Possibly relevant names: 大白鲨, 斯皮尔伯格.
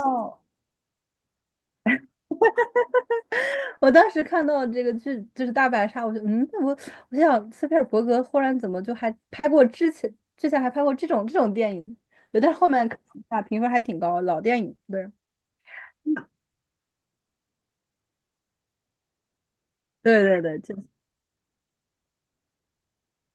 到，我当时看到这个剧就是大白鲨，我就嗯，我我想斯皮尔伯格忽然怎么就还拍过之前之前还拍过这种这种电影，对，但是后面看一下评分还挺高，老电影，对对对对，就